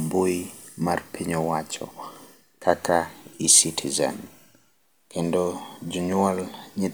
mbui mar piny owacho mar eCitizen. Kendo jonyuol